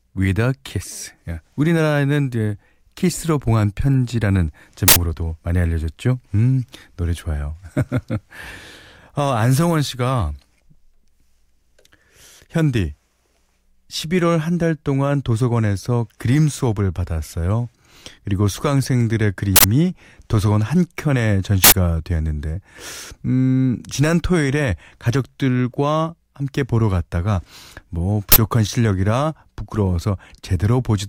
with a Kiss. 예. 우리나라에는 이제 키스로 봉한 편지라는 제목으로도 많이 알려졌죠. 음, 노래 좋아요. 어, 안성원 씨가 현디 11월 한 달 동안 도서관에서 그림 수업을 받았어요. 그리고 수강생들의 그림이 도서관 한 켠에 전시가 되었는데 음, 지난 토요일에 가족들과 함께 보러 갔다가 뭐 부족한 실력이라 부끄러워서 제대로 보지도